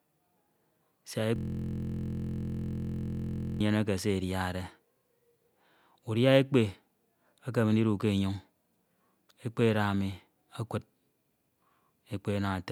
siak iminyeneke se ediade udia ekpe ekeme ndidu ke enyoñ ekpe ada mi okud, ekpe ana ete